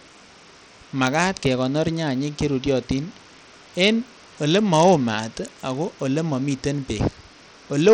komakat kekonor nyanyiik cheruryotin en elemaoo maat ako olemomiten beek, oleoo